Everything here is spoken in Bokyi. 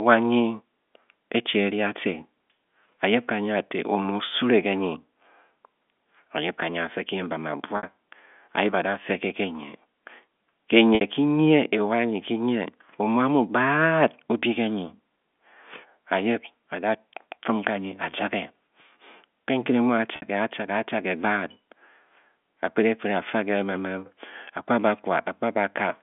ewa nyi e- chi e-ri atce, a-yip kanyi a-te o mu o-súré ké nyǐ, a yip kanyi a-fe ke kenbam a buaa a yip a da fe ke kehnye ki-nye ewa anyi ki-nye, omu amu gbaad o-bii ke nyi, a yip a da fim kanyi a-tcage ke nkere mu a-tcaga a tcage a-tcage gbad, a kped e kpere a fa ke a kwu a ba kwa, a kwa ba kaa